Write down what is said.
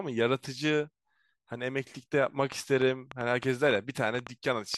ama yaratıcı hani emeklilikte yapmak isterim. Hani herkes der ya bir tane dükkan açacağım